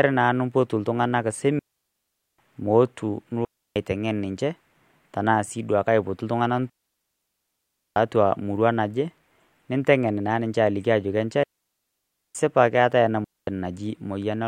naa nimpotu iltungana esemina, meotu naa aiteng'en ninche, tana sii duake aipotu iltung'ana ntumo, tiatau emurua naje, nintengen naa ninche ajoki enchere, esipa keetai ena moyian naji moyian e